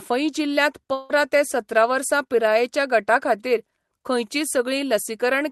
चांफई जिल्ल्यांत पंदरा ते सतरा वर्सां पिरायेच्या गटा खातीर खंयचीं सगळीं लसीकरण